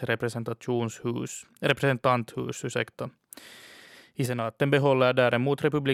representationshus, representanthus. Ursäkta. I senaten behåller däremot